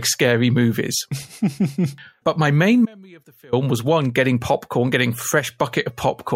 scary movies. But my main film was one getting popcorn, getting fresh bucket of popcorn,